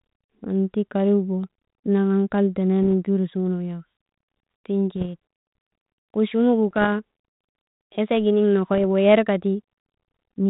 anti karigu naŋan kal teneenu jur suŋ won̰aka tin̰tee ti. Kuchumugu kaa esek giniŋ nokoy woyer ka ti,